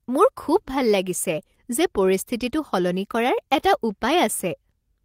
মোৰ খুব ভাল লাগিছে যে পৰিস্থিতিটো সলনি কৰাৰ এটা উপায় আছে